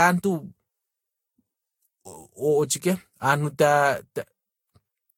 kwaantu, aantu taa,